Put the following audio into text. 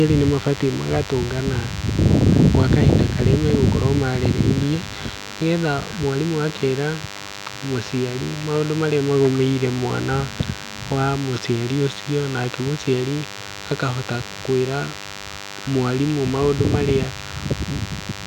nĩ mabatiĩ magayũngana gwa kahinda karĩa magũkorwo marĩrĩirie nĩgetha mwarimũ agakĩra mũciari maũndũ marĩa magũmĩire mwana wa mũciari ũcio nake mũciari akahota kwĩra mwarimũ maũndũ marĩa